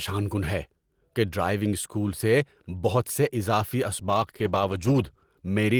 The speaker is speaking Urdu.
پریشان کن ہے کہ ڈرائیونگ اسکول سے بہت سے اضافی اسباق کے باوجود میری